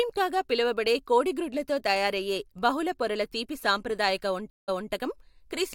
బెబింకాగా పిలవబడే కోడిగ్రుడ్లతో తయారయ్యే బహుళ పొరల తీపి సాంప్రదాయక వంటకం